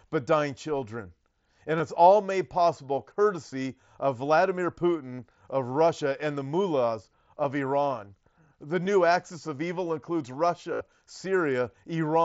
but dying children and it's all made possible courtesy of Vladimir Putin of Russia and the mullahs of Iran. The new axis of evil includes Russia, Syria, Iran,